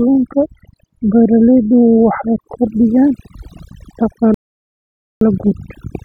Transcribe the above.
kalluunka, beeralaydu waxay kordhiyaan dakhligooda.